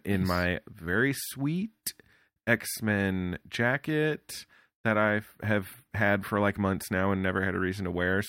in my very sweet X Men jacket that I have had for like months now and never had a reason to wear,